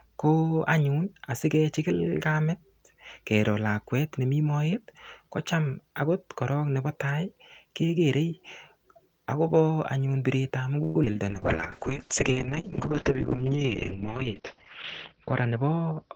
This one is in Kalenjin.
ko anyun asikechikil kamet kero lakwet nemi moet kocham akot korok nepo tai kekerei akopo anyun piret ap muguleldo nepo lakwet sikenai ngokatepi komie eng moet kora nepo